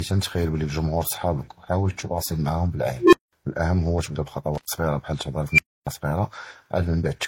אִתְחַיַּל בְּלִי לַג'וּמוּעְר אֻסְחַאבְכּ וְחַאֻל תִּתְוַاصַל מַעַהוּם בְּלְעַיִן, וְהָאֻכְּתִּר תִּבְדָא בְּחֻקוּט סְגִירָה בְּחָאל תְּהַדַּר פִי סְגִירָה וַעַד מִבְעָד